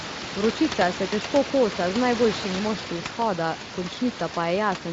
Vročica se težko kosa z najboljšimi moštvi Vzhoda, končnica pa je jasen